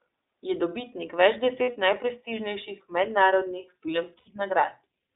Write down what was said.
Je dobitnik več deset najprestižnejših mednarodnih filmskih nagrad.